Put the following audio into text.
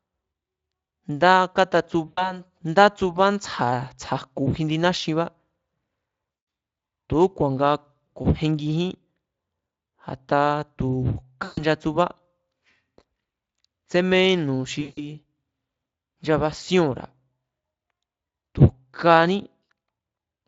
ndá kátatsubá, ndá tsuba ntsja̱ tsja̱jku̱ kjindi náxinbá, tu̱úku̱a̱n nga ko̱jengijín. A̱ta tu̱ jka nchatsubá, tsémeínu̱ xi nchbasíóo̱nra̱ tu̱ jkaní,